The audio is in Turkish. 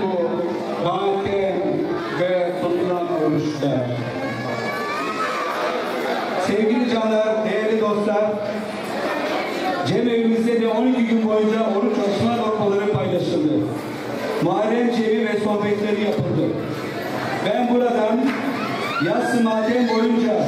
ister. Sevgili canlar, değerli dostlar, Cem evimizde de 12 gün boyunca oruç çalışma noktaları paylaşıldı. Muharrem cevi ve sohbetleri yapıldı. Ben buradan Yassı Madem boyunca